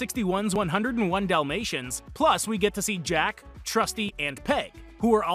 1961's 101 Dalmatians, plus we get to see Jack, Trusty, and Peg, who are all